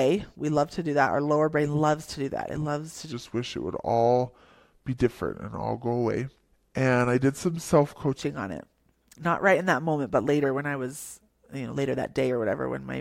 away. We love to do that. Our lower brain loves to do that. It loves to just wish it would all be different and I'll go away. And I did some self coaching on it. Not right in that moment, but later when I was, you know, later that day or whatever, when my